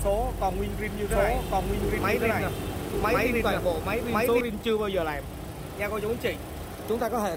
số còn nguyên rim như thế này máy rim nè máy rim toàn bộ máy rim số rim chưa bao giờ làm nha cô chú anh chị chúng ta có hệ